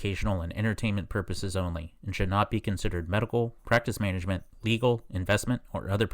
educational and entertainment purposes only and should not be considered medical, practice management, legal, investment, or other